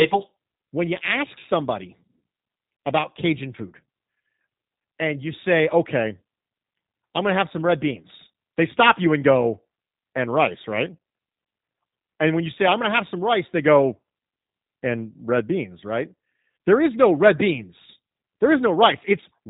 Staple. When you ask somebody about Cajun food and you say, okay, I'm going to have some red beans, they stop you and go, and rice, right? And when you say, I'm going to have some rice, they go, and red beans, right? There is no red beans. There is no rice. It's